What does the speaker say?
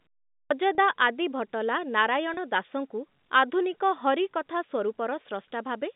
ଅଜଦା ଆଦିଭଟଲା ନାରାୟଣ ଦାସଙ୍କୁ ଆଧୁନିକ ହରିକଥା ସ୍ଵରୂପର ସ୍ରଷ୍ଟା ଭାବେ